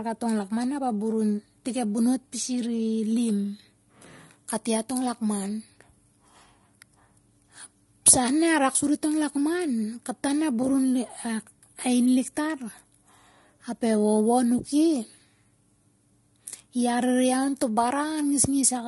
i lim, kat ia tong lakman. Ep sah na rak suri tong lakman na kaptan a burun lik, ain lik tar, e wowo anuki, i arere iau oato' baran ngisngis